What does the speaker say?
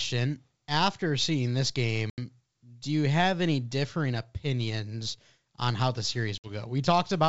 question after seeing this game, do you have any differing opinions on how the series go? We talked about